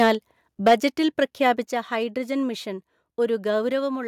ബജറ്റിൽ പ്രഖ്യാപിച്ച hydrogen mission ഒരു ഗൌരവമുള്ള